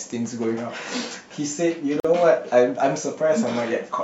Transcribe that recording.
things going up he said you know what I'm I'm surprised I'm not yet caught